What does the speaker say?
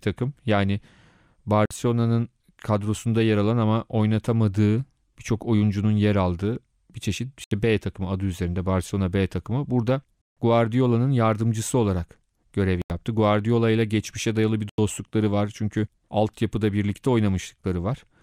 takım. Yani Barcelona'nın kadrosunda yer alan ama oynatamadığı birçok oyuncunun yer aldığı bir çeşit işte B takımı adı üzerinde Barcelona B takımı. Burada Guardiola'nın yardımcısı olarak görev yaptı. Guardiola ile geçmişe dayalı bir dostlukları var. Çünkü altyapıda birlikte oynamışlıkları var.